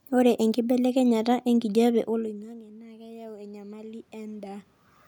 ore enkibelekenyata enkijape oloingangi naa keyau enyamali endaa